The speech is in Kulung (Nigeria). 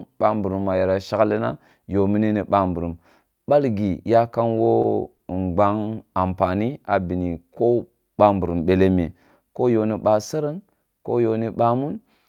bamburum ma yara shaglina yo me ni ni bamburumam balgi yakam wo ngbang anfani a bini ko bamburum bele me koyo ni basserng lp nyo ni bamin